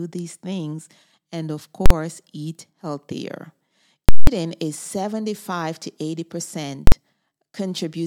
these things. And of course, eat healthier. Eating is 75 to 80% contributes